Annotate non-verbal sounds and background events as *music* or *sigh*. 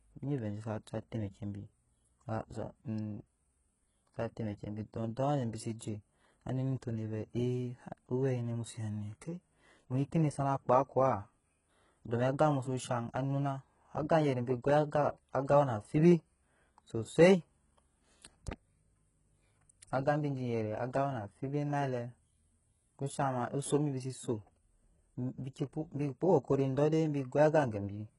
bi nyi ovɛɛ su temekibi *hesitation* kuma awabi seje anel ngi vvɛɛ de owe nɛ ke munyi eti ni sanakpan kowa domi aga mu su shan annuna aga joga joŋ no bi goi agan na amfibi sosai aga je bembe aga we na amfibi. lailɛɛ ko shanma osubi se su biki kpo kɔkøri dɔɔ de bi goi aga gebi.